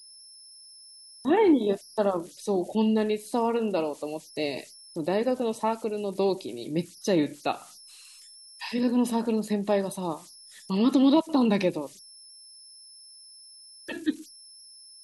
前に言ったら、そう、こんなに伝わるんだろうと思って、大学のサークルの同期にめっちゃ言った。大学のサークルの先輩がさ、ママ友だったんだけど、